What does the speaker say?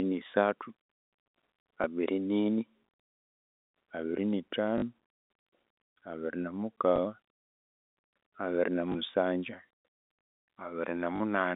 nisathu, abiri nini abiri nithanu, abiri namukagha, abiri namukagha, abiri namusanju, abiri namunani,